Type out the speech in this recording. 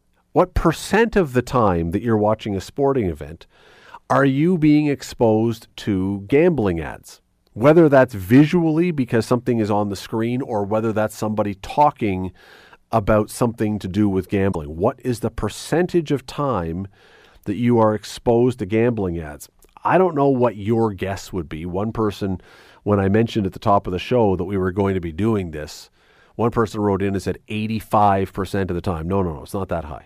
what percent of the time that you're watching a sporting event, are you being exposed to gambling ads? Whether that's visually because something is on the screen or whether that's somebody talking about something to do with gambling. What is the percentage of time that you are exposed to gambling ads? I don't know what your guess would be. One person when I mentioned at the top of the show that we were going to be doing this, one person wrote in and said 85% of the time. No, no, no, it's not that high.